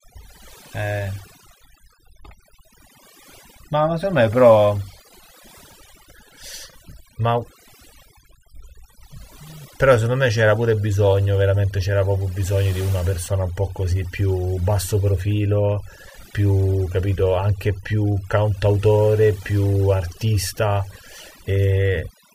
Eh... Ma ma secondo me però... Ma però secondo me c'era pure bisogno, veramente c'era proprio bisogno di una persona un po' così più basso profilo, più, capito, anche più cantautore, più artista. E,